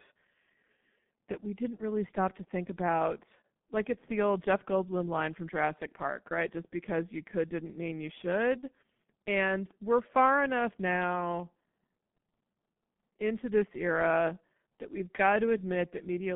that we didn't really stop to think about like it's the old Jeff Goldblum line from Jurassic Park, right? Just because you could didn't mean you should. And we're far enough now into this era that we've got to admit that media